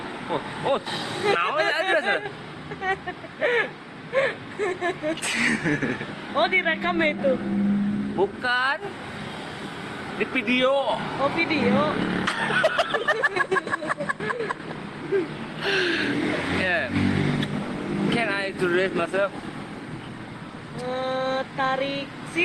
Oh, oh. Naon aja Oh, direkam ya itu. Bukan. Di video. Oh, video. yeah. Can I introduce myself? Uh, tarik sis